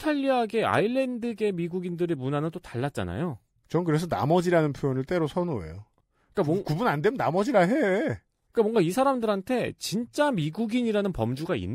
이탈리아계 아일랜드계 미국인들의 문화는 또 달랐잖아요. 전 그래서 나머지라는 표현을 때로 선호해요. 그러니까 뭔 뭐, 구분 안 되면 나머지라 해. 그러니까 뭔가 이 사람들한테 진짜 미국인이라는 범주가 있나